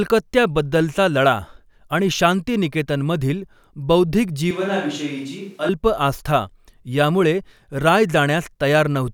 कलकत्त्याबद्दलचा लळा आणि शांतिनिकेतनमधील बौद्धिक जीवनाविषयीची अल्प आस्था यामुळे राय जाण्यास तयार